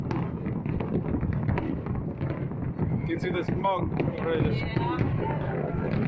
can see the smoke already. Yeah.